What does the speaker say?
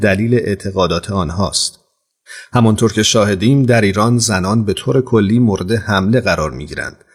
دلیل اعتقادات آنهاست. همانطور که شاهدیم در ایران زنان به طور کلی مورد حمله قرار می گیرند.